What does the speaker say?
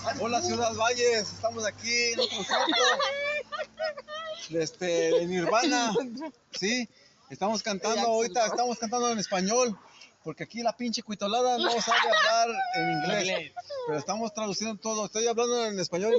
Hola Ciudad Valles, estamos aquí en un concierto de, este, Nirvana. Sí, estamos cantando ahorita, estamos cantando en español. Porque aquí la pinche cuitolada no sabe hablar en inglés. Pero estamos traduciendo todo. Estoy hablando en español y